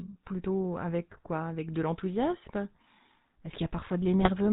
plutôt avec quoi Avec de l'enthousiasme Est-ce qu'il y a parfois de l'énervement